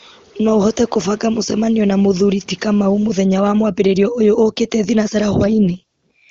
no ũhote kũbanga mũcemanio na mũthuri ti kamau mũthenya wa mwambĩrĩrio ũyũ ũũkĩte thinacara hwaĩ-inĩ